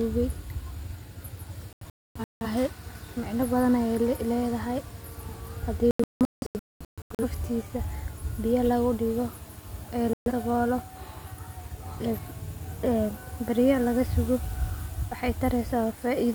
micna badhan ayay ledahay, hadi moska qoloftisa biyaa lagudigo ee laadabolo berya lagasugo waxay tareyso waa faido